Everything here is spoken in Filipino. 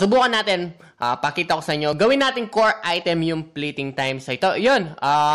subukan natin. Uh, pakita ko sa inyo. Gawin natin core item yung pleating time. So, ito, yun. Uh,